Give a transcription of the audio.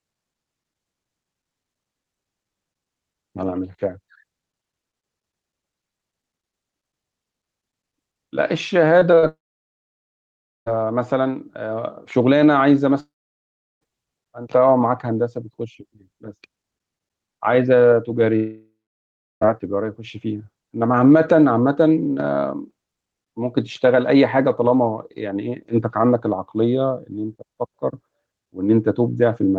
الله يعمل فعلا لا الشهاده ك مثلا آه، شغلانه عايزه مثلا انت اه معاك هندسه بتخش فيها بس عايزه تجاريين بتاع التجاره يخش فيها انما عامه عامه ممكن تشتغل اي حاجه طالما يعني ايه انت عندك العقليه ان انت تفكر وان انت تبدع في